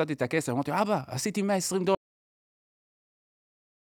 את הכסף. אמרתי, אבא, עשיתי 120 דולר.